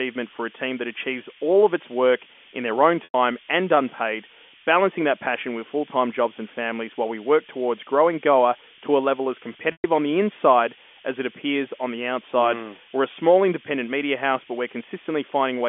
achievement for a team that achieves all of its work in their own time and unpaid, balancing that passion with full time jobs and families while we work towards growing Goa to a level as competitive on the inside as it appears on the outside. Mm. We're a small independent media house, but we're consistently finding